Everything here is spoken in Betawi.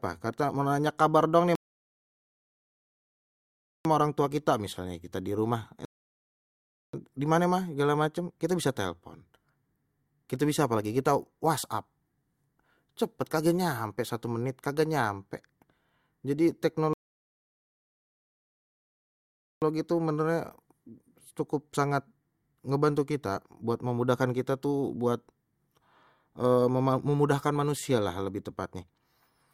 apa kata mau nanya kabar doang ni ma orang tua kita misalnya kita di rumah, gimane mah segala macem kita bisa telpon kita bisa apalagi kita whatsapp cepet kagak nyampe satu menit kagak nyampe, jadi teknologi itu sebenarnya cukup sangat ngebantu kita buat memudahkan kita tuh buat mema memudahkan manusia lah lebih tepatnye,